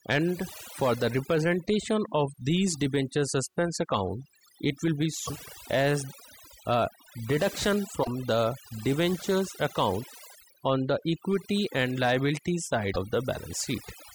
and for the representation of these debenture suspense account, it will be shown as a uh, deduction from the debentures account on the equity and liability side of the balance sheet.